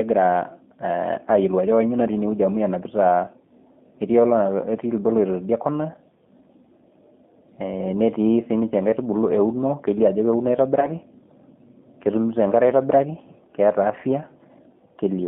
ajo matayiolo ajo kanyio natii ine amu ijo kenapita kelio lido oloito tidia kona , netii sii niche inkaitubulu euno kelio ajo keuno aitobiraki ketumito enkare aitobiraki keeta afia kelio.